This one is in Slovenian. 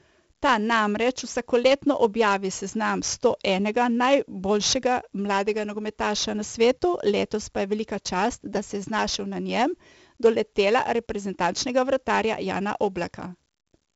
Ta namreč vsakoletno objavi seznam stoenega najboljšega mladega nogometaša na svetu, letos pa je velika čast, da se je znašel na njem, doletela reprezentančnega vratarja Jana Oblaka.